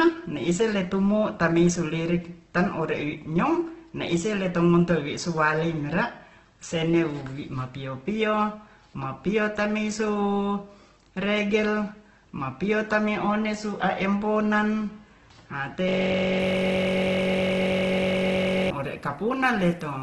ne'ise letumo tamisulirik tan ore'i nyong na'ise letumotowisuwaling merak senowuwi mapiopio mapio tameisu regel mapio tami one suamemponan a te ore'kapuna letong